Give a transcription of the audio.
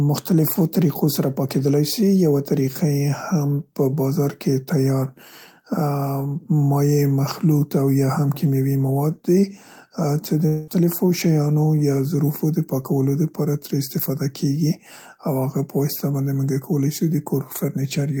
مختلفو طریقو سره پاکیدلای سي، یوه طریقه یې هم په بازار کې تیار، ا، مایع، مخلوط او یا هم کیمیاوي مواد دي، ا، څې مختلفو شیانو یا ظروفو د پاکولو دپاره ترې استفاده کیګي او هغه په واسطه باندې موږ کولای شو د کور فرنیچر